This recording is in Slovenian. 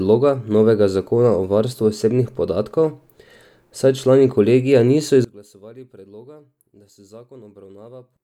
predloga novega zakona o varstvu osebnih podatkov, saj člani kolegija niso izglasovali predloga, da se zakon obravnava